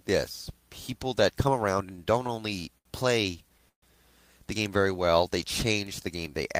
this people that come around and don't only play the game very well, they change the game. They